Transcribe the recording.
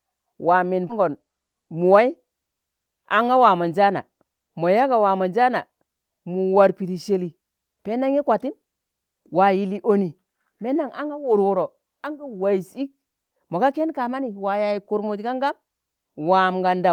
waa min pọngọn, mu wai ang̣a waamonjaana, mo yaa ga waamonjaana mu war pidi sẹlị, pendaṇyi kwatim waa yili oni meendaṇ aṇga worworọ, aṇga waiz ik, mọ ga ken kaa mani wa yaaz kurmus gan gam, dam waam ganda